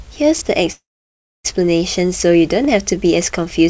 here's the explanation so you don't have to be as confused